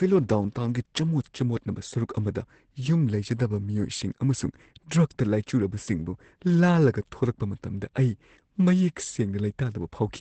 Buffalo ꯗꯥꯎꯟꯇꯥꯎꯟꯒꯤ ꯆꯃꯣꯠ-ꯆꯃꯣꯠꯅꯕ ꯁꯔꯨꯛ ꯑꯃꯗ ꯌꯨꯝ ꯂꯩꯖꯗꯕ ꯃꯤꯑꯣꯏꯁꯤꯡ ꯑꯃꯁꯨꯡ ꯗ꯭ꯔꯒꯇ ꯂꯥꯏꯆꯨꯔꯕꯁꯤꯡꯕꯨ ꯂꯥꯜꯂꯒ ꯊꯧꯔꯛꯄ ꯃꯇꯝꯗ ꯑꯩ ꯃꯌꯦꯛ ꯁꯦꯡꯅ ꯂꯩꯇꯥꯗꯕ ꯐꯥꯎꯈꯤ꯫